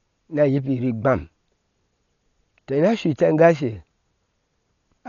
na yibiyir igbam te na shui itengashe a